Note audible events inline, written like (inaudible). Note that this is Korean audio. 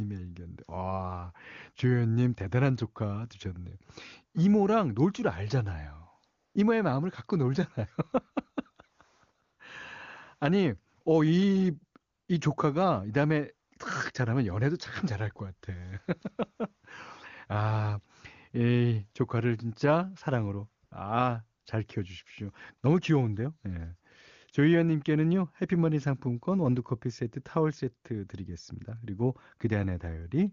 의견인데, 와, 조희연님 대단한 조카 두셨네요. 이모랑 놀 줄 알잖아요. 이모의 마음을 갖고 놀잖아요. (laughs) 아니, 어, 이, 이 조카가 이 다음에 탁 잘하면 연애도 참 잘할 것 같아. (laughs) 아, 이 조카를 진짜 사랑으로, 아, 잘 키워주십시오. 너무 귀여운데요. 네. 예. 조 의원님께는요. 해피머니 상품권 원두커피 세트 타월 세트 드리겠습니다. 그리고 그대 안의 다이어리